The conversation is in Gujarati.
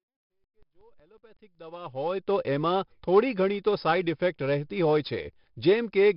એવું છે કે જે ઍલોપેથિક દવા હોય તો એમાં થોડી ઘણી તો સાઇડ ઇફેક્ટ રહેતી હોય છે જેમ કે